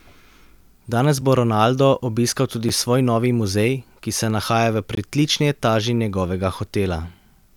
Danes bo Ronaldo obiskal tudi svoj novi muzej, ki se nahaja v pritlični etaži njegovega hotela.